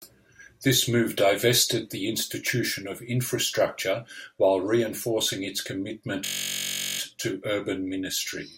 This move divested the institution of infrastructure while reinforcing its commitment to urban ministry.